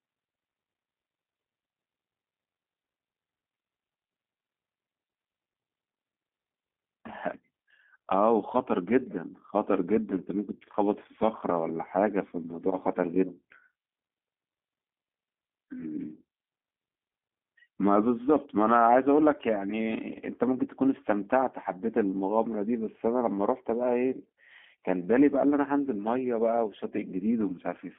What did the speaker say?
اه وخطر جدا خطر جدا انت ممكن تتخبط في صخرة ولا حاجة فالموضوع خطر جدا أمم. ما بالظبط ما انا عايز اقول لك يعني انت ممكن تكون استمتعت حبيت المغامره دي بس انا لما روحت بقى ايه كان بالي بقى اللي انا هنزل ميه بقى وشاطئ جديد ومش عارف ايه